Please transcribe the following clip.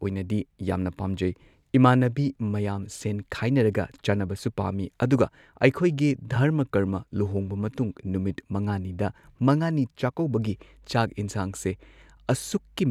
ꯑꯣꯏꯅꯗꯤ ꯌꯥꯝꯅ ꯄꯥꯝꯖꯩ ꯏꯃꯥꯟꯅꯕꯤ ꯃꯌꯥꯝ ꯁꯦꯟ ꯈꯥꯏꯅꯔꯒ ꯆꯥꯅꯕꯁꯨ ꯄꯥꯝꯃꯤ ꯑꯗꯨꯒ ꯑꯩꯈꯣꯏꯒꯤ ꯙꯔꯃ ꯀꯔꯃ ꯂꯨꯍꯣꯡꯕ ꯃꯇꯨꯡ ꯅꯨꯃꯤꯠ ꯃꯉꯥꯅꯤꯗ ꯃꯉꯥꯅꯤ ꯆꯥꯛꯀꯧꯕꯒꯤ ꯆꯥꯛ ꯏꯟꯁꯥꯡꯁꯦ ꯑꯁꯨꯛꯀꯤ